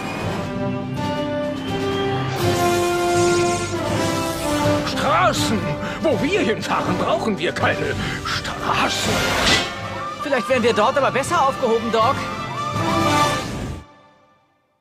Straßen. Wo wir hinfahren, brauchen wir keine Straßen. Vielleicht wären wir dort aber besser aufgehoben, Doc.